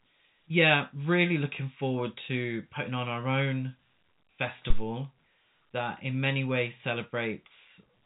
Yeah, really looking forward to putting on our own festival that in many ways celebrates